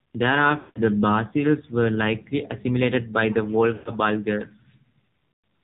Thereafter the Barsils were likely assimilated by the Volga Bulgars.